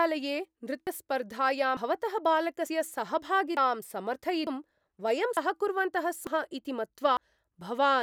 नृत्यस्पर्धायां भवतः बालकस्य सहभागितां समर्थयितुं वयं सहकुर्वन्तः स्मः इति मत्वा भवान्